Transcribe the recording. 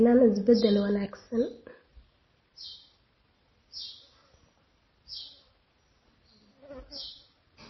keenaan isbeddel wanaagsan.